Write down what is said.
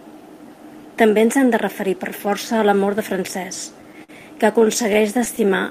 També ens hem de referir per força a l'amor de Francesc, que aconsegueix d'estimar